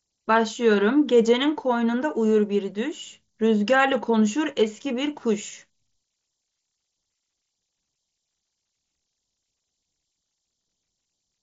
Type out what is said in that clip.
Başlıyorum. Gecenin koynunda uyur bir düş. Rüzgarla konuşur eski bir kuş.